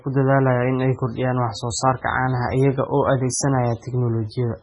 ku dadaalaya in ay kordhiyaan wax soo saarka caanaha iyaga oo adeegsanaya tignoolajiyada.